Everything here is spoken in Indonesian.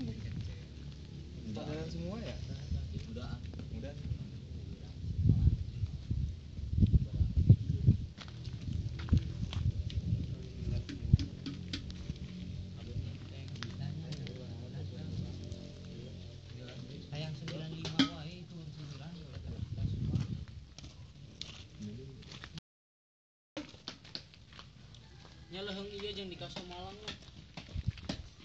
gitu semua ya eh nya leheng iya jeung di malamnya,